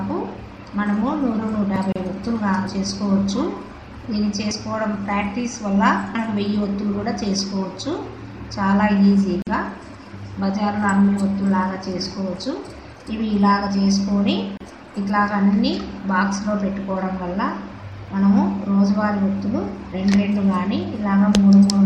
మనము నూరు నూట యాభై ఒత్తులుగా చేసుకోవచ్చు దీన్ని చేసుకోవడం ప్రాక్టీస్ వల్ల మనకు వెయ్యి ఒత్తులు కూడా చేసుకోవచ్చు చాలా ఈజీగా బజార్లో అమ్మే ఒత్తులాగా చేసుకోవచ్చు ఇవి ఇలాగ చేసుకొని ఇట్లాగ అన్నీ బాక్స్లో పెట్టుకోవడం వల్ల మనము రోజువారీ ఒత్తులు రెండు రెండు కానీ ఇలాగ మూడు మూడు